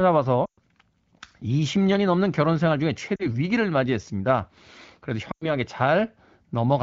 찾아와서 20년이 넘는 결혼 생활 중에 최대 위기를 맞이했습니다. 그래도 현명하게 잘 넘어가면서